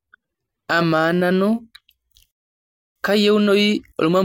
amaa nanu kayieunoyu